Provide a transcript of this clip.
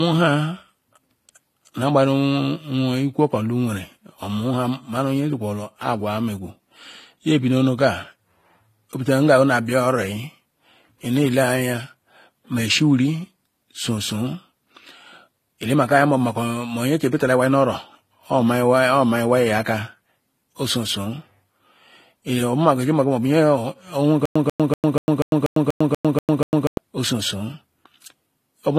Nhuha ni nhe gbayara ikwu okah olu-nweve mara nye agwa nmegu nyebido nu kah obite ngam nhana bia oro ineh ele-anya meh shi wuri soh soh elegumaka anya moh nyeke bitali iwai nu oro omaya mah iwai akah osog sih elemako nu ewere ikeh osoh soh